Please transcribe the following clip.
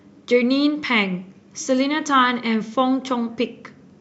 Jernnine Pang Selena Tan and Fong Chong Pik